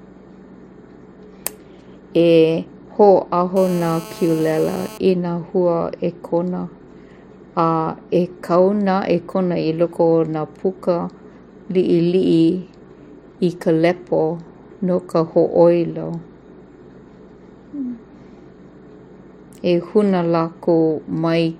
E ho'āhu nā kiulela i nā hua 'ēkona a e kau nā 'ēkona i loko o nā puka li'ili'i i ka lepo no ka ho'oilo. E ho'ohūnā lākou mai